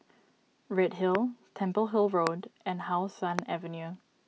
Redhill Temple Hill Road and How Sun Avenue